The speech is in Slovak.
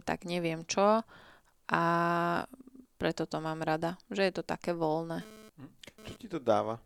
tak neviem čo a preto to mám rada, že je to také voľné. Hm. Čo ti to dáva?